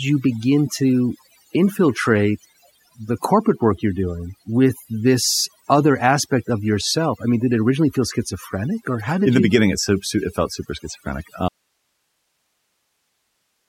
you begin to infiltrate the corporate work you're doing with this other aspect of yourself? I mean, did it originally feel schizophrenic, or how did? In the you... beginning, it, it, felt super schizophrenic. Um, teacher.